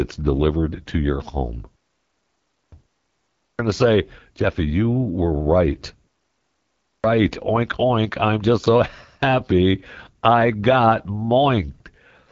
gets delivered to your home. going to say, Jeffy, you were right. right. Oink, oink, I'm just so happy I got moinked.